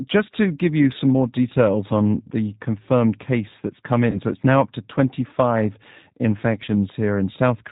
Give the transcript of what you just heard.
just to give you some more details on the confirmed case that's come in. So it's now up to 25 infections here in South